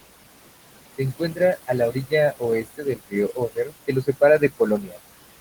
Se encuentra a la orilla oeste del río Oder que lo separa de Polonia.